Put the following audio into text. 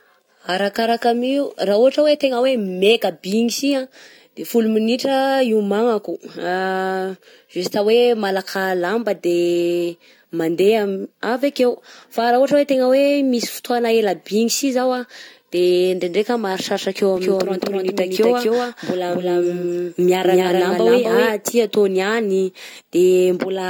Arakaraka mi io ra ohatra hoe tegna hoe meka be igny si a de folo minitra hiomanako juste hoe malaka lamba de mande ami- ava akeo, fa ra ohatra oe tena hoe misy fotoana elabe igny sy zaho, de ndraindraika ah maharitraritra akeo amin'ny trente minitra akeo mbola miarana lamba oe ty atao niany mbola